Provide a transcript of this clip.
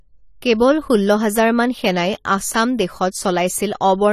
কেৱল ষোল্ল হাজাৰ মান সেনাই আসাম দেশত চলাইছিল